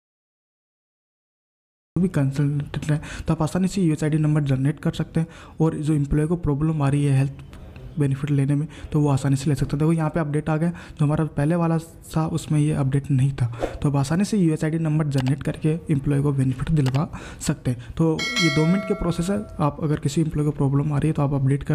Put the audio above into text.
भी कंसल्टेंट हैं तो आप आसानी से U H I D number generate कर सकते हैं और जो इम्प्लॉय को प्रॉब्लम आ रही है हेल्थ बेनिफिट लेने में तो वो आसानी से ले सकते थे वो यहाँ पे अपडेट आ गया जो हमारा पहले वाला था उसमें ये अपडेट नहीं था तो आप आसानी से यू नंबर जनरेट करके इम्प्लॉय को बेनिफिट दिलवा सकते हैं तो ये दो मिनट के प्रोसेस है आप अगर किसी इम्प्लॉय को प्रॉब्लम आ रही है तो आप अपडेट